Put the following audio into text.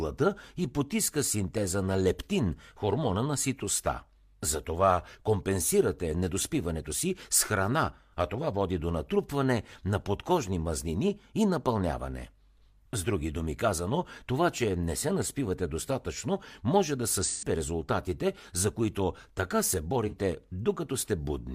глада, и потиска синтеза на лептин, хормона на ситоста. Затова компенсирате недоспиването си с храна, а това води до натрупване на подкожни мазнини и напълняване. С други думи казано, това, че не се наспивате достатъчно, може да съсипе резултатите, за които така се борите, докато сте будни.